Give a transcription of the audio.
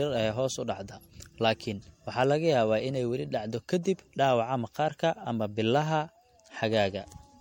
ayaa hoos u dhacda, laakiin waxa laga yaabaa inay weli dhacdo ka dib dhaawaca maqaarka ama bilaha xagaaga.